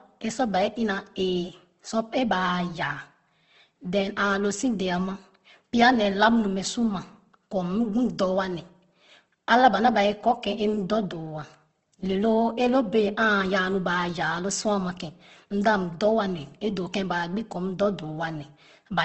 sor ba'ayaa then m a͂a͂ lo si dee ama pya nee lab nu mε su ma kͻ m dͻ wa nee alaba naa ba kͻ kͻ ken mdo doo nee lo bee a͂a͂ yaa nu ba yaa lo sor ama ken mda mdͻ wa nee doo ken baa gbi kͻ m dͻ doo wa nee ba